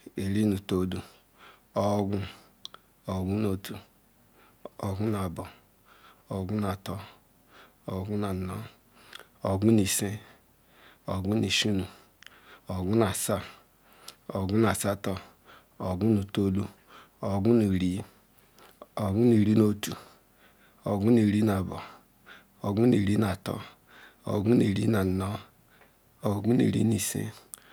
iri nu tolu ogun ogun nu otu ogu nu abo ogun nu ata ogun nu anu ogun nu isin ogun nu ishinu ogun nu asa ogun nu asata ogun nu tolu ogun nu iri ogun nu iri nu otu ogun ni iri nu abo ogun nu iri nu ata ogun nu iri nu anu ogun nu iri nu isin